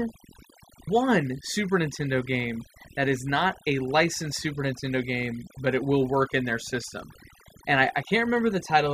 one Super Nintendo game that is not a licensed Super Nintendo game, but it will work in their system. And I, I can't remember the title